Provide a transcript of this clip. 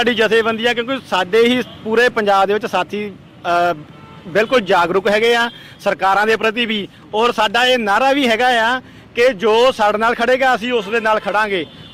ਸਾਡੀ ਜਥੇਬੰਦੀ ਆ ਕਿਉਂਕਿ ਸਾਡੇ ਹੀ ਪੂਰੇ ਪੰਜਾਬ ਦੇ ਵਿੱਚ ਸਾਥੀ ਬਿਲਕੁਲ ਜਾਗਰੂਕ ਹੈਗੇ ਆ ਸਰਕਾਰਾਂ ਦੇ ਪ੍ਰਤੀ ਵੀ ਔਰ ਸਾਡਾ ਇਹ ਨਾਰਾ ਵੀ ਹੈਗਾ ਆ ਕਿ ਜੋ ਸਾਡੇ ਨਾਲ ਖੜੇਗਾ ਅਸੀਂ ਉਸ ਦੇ ਨਾਲ ਖੜਾਂਗੇ